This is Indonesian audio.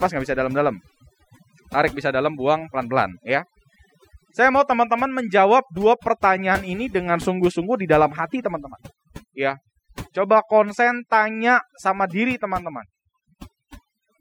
napas nggak bisa dalam-dalam. Tarik bisa dalam, buang pelan-pelan ya. Saya mau teman-teman menjawab dua pertanyaan ini dengan sungguh-sungguh di dalam hati teman-teman. Ya. Coba konsen tanya sama diri teman-teman.